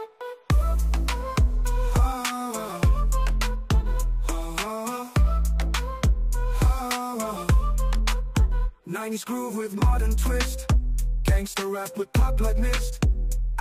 Nineties groove with modern twist Gangster rap with pop like mist